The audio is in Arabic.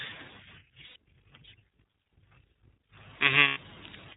مهم.